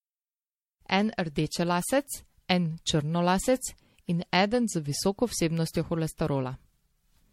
En rdečelasec, en črnolasec in eden z visoko vsebnostjo holesterola.